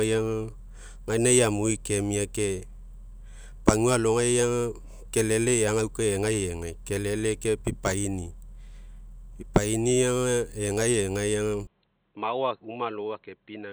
gainai amui kemia ke pagua alogai ga, kelele eagaukae egae egae, kelele ke pipaini. Pipaini aga egae egae ga, mao uma alogai akepinauga,